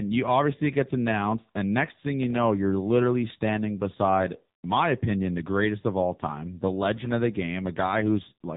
and you obviously it gets announced and next thing you know you're literally standing beside my opinion the greatest of all time the legend of the game a guy who's like